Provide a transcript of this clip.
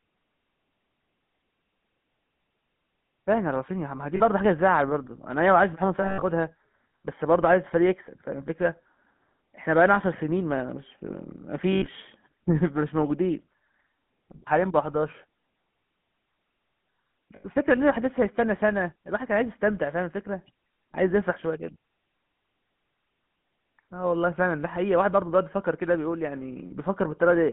فعلا رافينيا ما دي برضه حاجه تزعل برضه انا ايوه عايز محمد صلاح ياخدها بس برضه عايز فريق يكسب فاهم الفكره احنا بقالنا 10 سنين ما مش ما فيش مش موجودين حاليا بقى 11 الفكره ان الواحد لسه هيستنى سنه الواحد كان عايز يستمتع فاهم الفكره عايز يفرح شويه كده اه والله فعلا ده حقيقه واحد برضه بيقعد يفكر كده بيقول يعني بيفكر بالطريقه